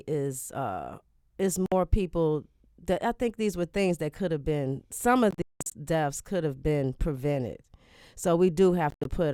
is, uh, is more people that I think these were things that could have been, some of these deaths could have been prevented. So we do have to put